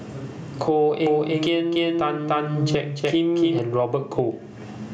Koh Eng Kian Tan Jiak Kim and Robert Goh